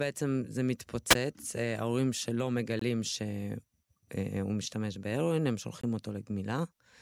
בעצם זה מתפוצץ, אה, ההורים שלו מגלים שהוא אה, משתמש בהרואין, הם שולחים אותו לגמילה.